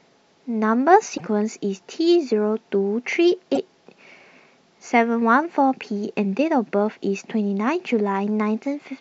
Number Sequence is T zero two three eight seven one four P and date of birth is twenty nine July nineteen fifty